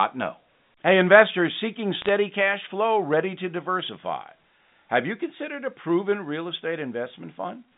not know. Hey, investors seeking steady cash flow, ready to diversify. Have you considered a proven real estate investment fund?